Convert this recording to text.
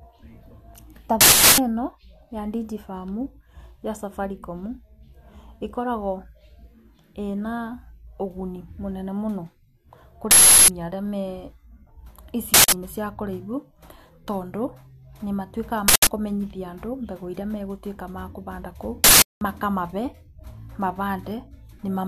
Tabarĩra ĩno ya Digifarm ya Safaricom ĩkoragwo ĩna ũguni mũnene mũno kũrĩ arĩmi arĩa me icigo-inĩ cia kũraibu. Tondũ nĩ matuikaga ma kũmenyithia andũ mbegũ iria megũtuĩka makũbanda kũu, makamabe mabande nĩ